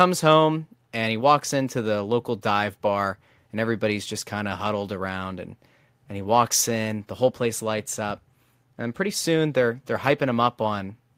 comes home and he walks into the local dive bar, and everybody's just kind of huddled around and and he walks in. The whole place lights up, and pretty soon they're they're hyping him up on